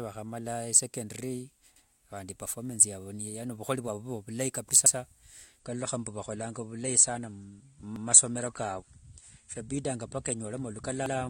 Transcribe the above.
vahamala isecondary, handi performance yaavu yaani vuhori vwavu vuva ovulayi kabisaa, nikaloloha mbu vaholanga ovulayi saana mumasomero kavu. Viabidanga mpaka enyolemo ikalamu,